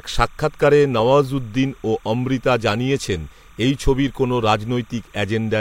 এক সাক্ষাৎকারে নওয়াজ়উদ্দিন ও অমৃতা জানিয়েছেন এই ছবির কোনও রাজনৈতিক অ্যাজেন্ডা